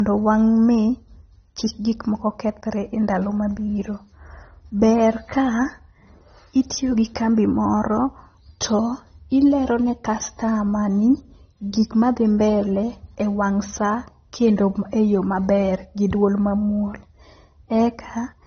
wami kik gik moko kethre e ndalo ma biro. Ber ka itiyo gi kambi moro to ilero ne kastama ni gikma dhi mbele e wang' sa kendo e yo maber gi duol mamuol. Eka